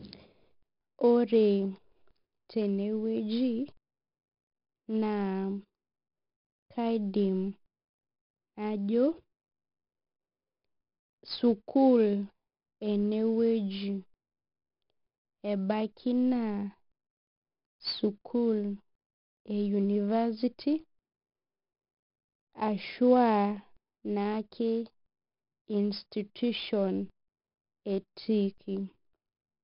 Ore tenewueji na kaidim najo sukul enewueji ebaki na sukul e university ashua naake instution etiiki